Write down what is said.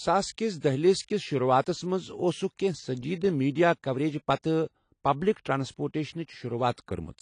زٕساس کِس دٔہلِہِ کِس شروٗوعاتَس منٛز اوسُکھ کینٛہہ سٔنجیٖدٕ میڈیا کوریج پتہٕ پبلک ٹرانسپورٹیشنٕچ شروعات کٔرمٕژ۔